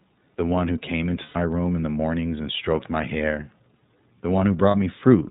The one who came into my room in the mornings and stroked my hair. The one who brought me fruit